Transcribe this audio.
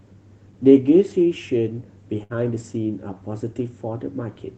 negotiation behind the scene are positive for the market